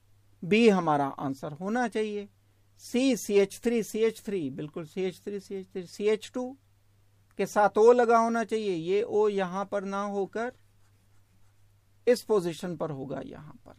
B हमारा answer होना चाहिए C C H three C H three बिल्कुल C H three C H three C H two के साथ ओ लगा होना चाहिए ये ओ यहाँ पर ना होकर इस पोजीशन पर होगा यहां पर